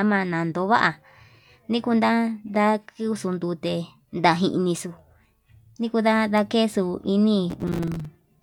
nama yandova'a, nikuna ndandiuxu nute ndajinixu nikuda ndakexu ini uun